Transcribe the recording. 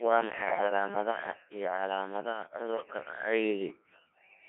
Waa maxay calaamadaha iyo calaamadaha cudurka Hailey Hailey?